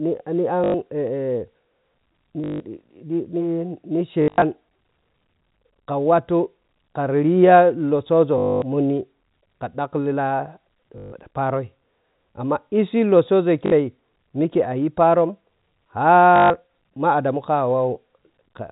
ni ni ag shedan ka wattu kariya lotsooȝo mhomi ka ɗhaghkli ya pharoi amma itsi lotsooȝo kirei mike ayigi pharom har ma adamu ka hauwawu